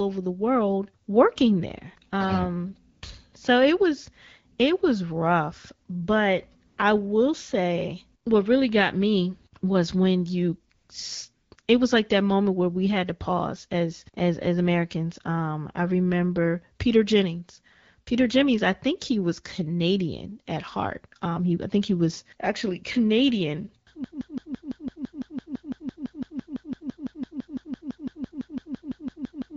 over the world working there. Um right. so it was it was rough, but I will say what really got me was when you st- it was like that moment where we had to pause as as as Americans. Um, I remember Peter Jennings. Peter Jennings, I think he was Canadian at heart. Um, he I think he was actually Canadian, but